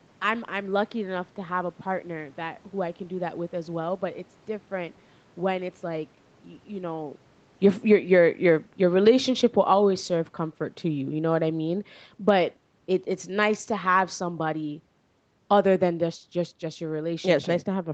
I'm I'm lucky enough to have a partner that who I can do that with as well, but it's different when it's like you, you know your your your your your relationship will always serve comfort to you. You know what I mean? But it, it's nice to have somebody other than just just just your relationship. Yeah, it's nice to have a